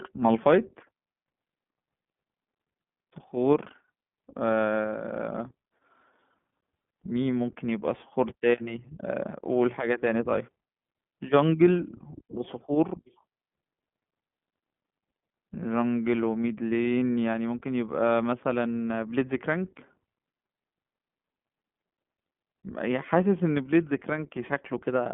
مالفايت صخور آه مين ممكن يبقى صخور تاني آه قول حاجة تاني طيب جنجل وصخور جنجل وميد لين يعني ممكن يبقى مثلا بليدز كرانك يعني حاسس ان بليدز كرانك شكله كده